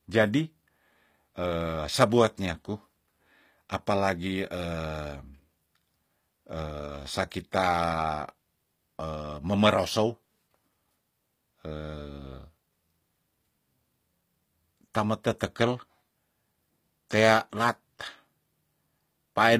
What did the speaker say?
jadi sabuat nyaku apa lagi sakita memerosou tamotetekel tea lat taedon